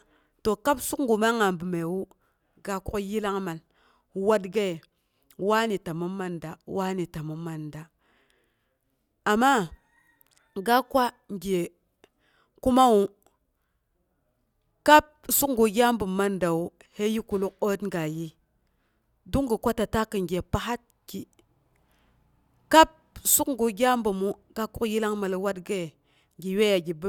kaɓ sukgu ma abəomong ngewu ga kuk yillangmal watgaye, wani ta mim man da, wani ta min man da. amma ga gwa gye kumawu, kab sukgu gya bəom man dawu hi yikuluk ootga yii, don gi kwa ta ta kin gye pasatki, kab suk gu gya ga kma yillang mal, watgaye gi yuiya gi bəom